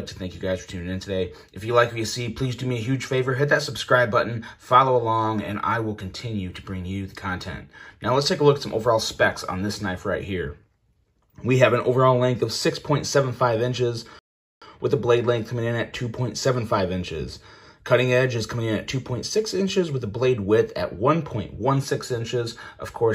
like to thank you guys for tuning in today. If you like what you see, please do me a huge favor. Hit that subscribe button, follow along, and I will continue to bring you the content. Now, let's take a look at some overall specs on this knife right here. We have an overall length of 6.75 inches, with the blade length coming in at 2.75 inches. Cutting edge is coming in at 2.6 inches with the blade width at 1.16 inches. Of course,